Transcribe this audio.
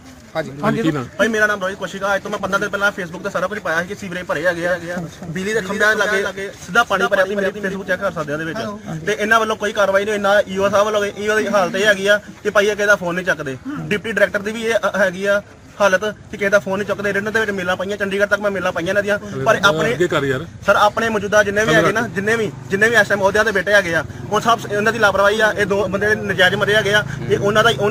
ਹਾਂਜੀ ਭਾਈ ਮੇਰਾ ਨਾਮ ਰੋਹਿਤ ਕੋਸ਼ਿਕਾ ਅੱਜ ਤੋਂ ਮੈਂ 15 ਦਿਨ ਪਹਿਲਾਂ ਫੇਸਬੁੱਕ ਤੇ ਸਾਰਾ ਕੁਝ ਪਾਇਆ ਸੀ ਕਿ ਸੀਵਰੇਜ ਭਰੇ ਹੈਗੇ ਆ ਬਿਜਲੀ ਦੇ ਖੰਭਿਆਂ ਦੇ ਲਾਗੇ ਸਿੱਧਾ ਪਾਣੀ ਭਰਿਆ ਤੁਸੀਂ ਮੇਰੀ ਫੇਸਬੁੱਕ ਚੈੱਕ ਕਰ ਸਕਦੇ ਹੋ ਦੇ ਵਿੱਚ ਤੇ ਇਹਨਾਂ ਵੱਲੋਂ ਕੋਈ ਕਾਰਵਾਈ ਨਹੀਂ ਇਹਨਾਂ ਈਓ ਸਾਹਿਬ ਵੱਲੋਂ ਈਓ ਦੀ ਹਾਲਤ ਇਹ ਹੈਗੀ ਆ ਕਿ ਭਾਈ ਇਹ ਕਿਹਦਾ ਫੋਨ ਨਹੀਂ ਚੱਕਦੇ ਡਿਪਟੀ ਡਾਇਰੈਕਟਰ ਦੀ ਵੀ ਇਹ ਹੈਗੀ ਆ ਹਾਲਤ ਕਿ ਕਿਸੇ ਦਾ ਫੋਨ ਨਹੀਂ ਚੁੱਕਦੇ ਰਹਿੰਦੇ ਦੇ ਵਿੱਚ ਮੇਲਾ ਪਾਈਆਂ ਚੰਡੀਗੜ੍ਹ ਤੱਕ ਮੈਂ ਮੇਲਾ ਪਾਈਆਂ ਨਦੀਆਂ ਦੀਆਂ ਪਰ ਆਪਣੇ ਅੱਗੇ ਕਰ ਯਾਰ ਸਰ ਆਪਣੇ ਮੌਜੂਦਾ ਜਿੰਨੇ ਵੀ ਹੈਗੇ ਨਾ ਜਿੰਨੇ ਵੀ ਜਿੰਨੇ ਵੀ ਇਸ ਟਾਈਮ ਅਹੁਦਿਆਂ ਦੇ ਬੇਟੇ ਹੈਗੇ ਆ ਉਹ ਸਭ ਇਹਨਾਂ ਦੀ ਲਾਪਰਵਾਹੀ ਆ ਇਹ ਦੋ ਬੰਦੇ ਨਜਾਇਜ਼ ਮਰੇ ਹੈਗੇ ਆ ਇਹ ਉਹਨਾਂ ਦਾ ਉਹਨਾਂ